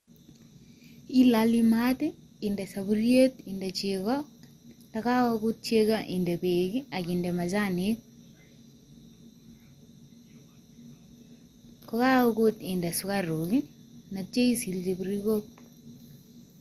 Iloli maat, inde saburiet, inde chego, ye kagogut chego inde beek ii akinde machanik. Kogagogut inde sukaruk, netoi isilchi birikok.